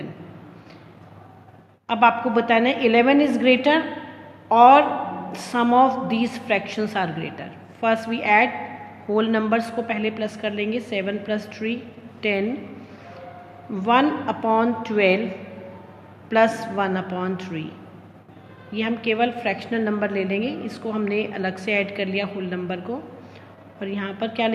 अब आपको बताना है 11 is greater और sum of these fractions are greater. First we add whole numbers को पहले plus कर लेंगे 7 plus 3 10 one upon twelve plus one upon three ये हम केवल फ्रैक्शनल नंबर ले लेंगे इसको हमने अलग से ऐड कर लिया होल नंबर को और यहाँ पर क्या